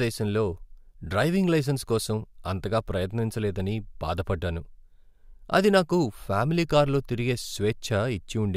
భారతదేశంలో driving licence కోసం అంతగా ప్రయత్నించలేదని బాధపడ్డాను. అది నాకు ఫ్యామిలీ కారులో తిరిగే స్వేచ్చ ఇచ్చి